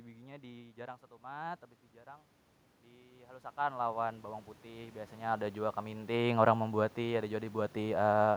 biji nya dijarang setumat habis dijarang di halus akan lawan bawang putih biasanya ada jua kaminting orang membuati ada jua dibuati